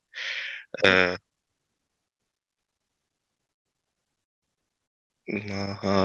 آه، ما